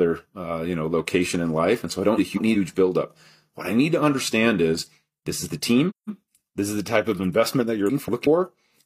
other, uh, you know, location in life, and so I don't need a huge build up. What I need to understand is this is the team, this is the type of investment that you're looking for,